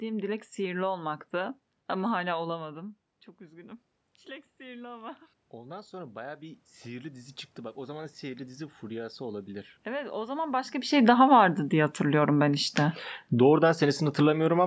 dilek sihirli olmaktı. Ama hala olamadım. Çok üzgünüm. Çilek sihirli ama. Ondan sonra baya bir sihirli dizi çıktı. Bak o zaman sihirli dizi furyası olabilir. Evet o zaman başka bir şey daha vardı diye hatırlıyorum ben işte. Doğrudan senesini hatırlamıyorum